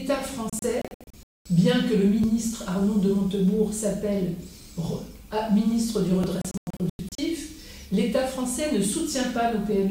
français, bien que le ministre Arnaud de Montebourg s'appelle ah, ministre du redressement productif, l'État français ne soutient pas nos